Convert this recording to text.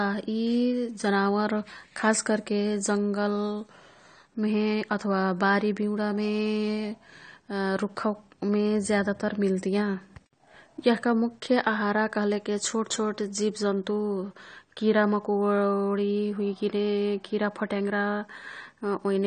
यी जनावर खास कर्के जंगलमेहे अथवा बारीबिउंडामे, रुख्खामे ज्यादातर मिल्तियाँ। यह्का मुख्य आहारा कह्लेक छोटछोट जीवजन्तु किरा मकोरी हुइगिने, किरा फट्यांग्रा ओईने